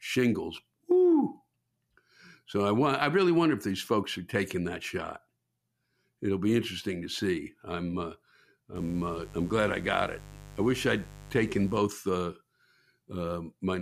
shingles, woo. So I want, I really wonder if these folks are taking that shot. It'll be interesting to see. I'm, uh, I'm, uh, I'm glad I got it. I wish I'd taken both uh, uh, my